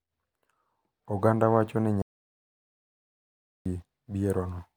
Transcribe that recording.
Oganda wacho ni gi bierono,